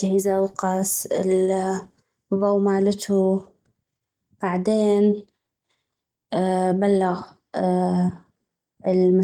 اجهزا وقاس الضو مالتو بعدين بلغ